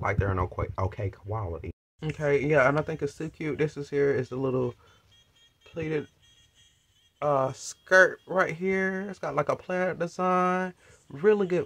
like they're in okay, quality. Okay, yeah, and I think it's too cute. This is here is the little pleated uh skirt right here. It's got like a plaid design. Really good